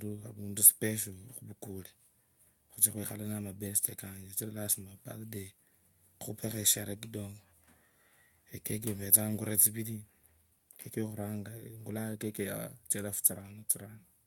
ovuntu special khuwkulee khutsie khwkhole namabeshte kanje khupakho